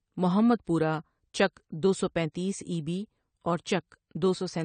محمد پورہ چک دو سو پینتیس ای بی اور چک دو سو